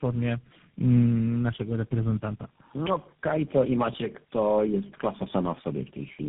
formie mm, naszego reprezentanta. No, Kaito i Maciek to jest klasa sama w sobie w tej chwili.